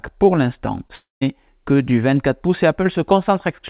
pour l'instant, ce n'est que du 24 pouces et Apple se concentre